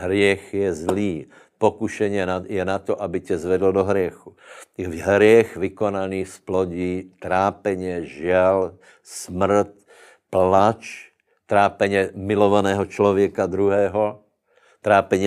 Hriech je zlý pokušeně na, je na to, aby tě zvedl do hriechu. Hriech vykonaný splodí trápeně, žel, smrt, plač, trápeně milovaného člověka druhého, trápeně